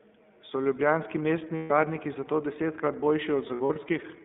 So ljubljanski mestni uradniki zato desetkrat boljši od zagorskih?